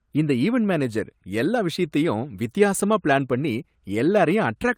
இந்த event manager எல்லா விஷயத்தையும் வித்தியாசமா பிளான் பண்ணி, எல்லாரையும் அட்ராக்ட்